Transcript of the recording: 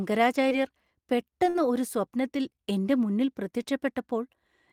ശങ്കരാചാര്യർ പെട്ടെന്ന് ഒരു സ്വപ്നത്തിൽ എൻ്റെ മുന്നിൽ പ്രത്യക്ഷപ്പെട്ടപ്പോൾ